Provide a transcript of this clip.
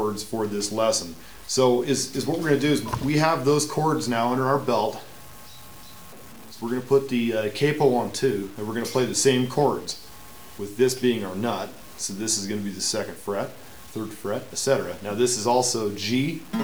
chords for this lesson. So is, is what we're going to do is we have those chords now under our belt, so we're going to put the uh, capo on two and we're going to play the same chords with this being our nut. So this is going to be the second fret, third fret, etc. Now this is also G,